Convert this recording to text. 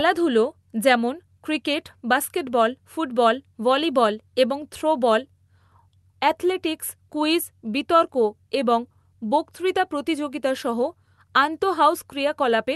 খেলাধুলো যেমন cricket, basketball, football, volleyball এবং থ্রোবল, অ্যাথলেটিক্স, কুইজ, বিতর্ক এবং বক্তৃতা প্রতিযোগিতা সহ আন্তঃহাউজ ক্রিয়াকলাপে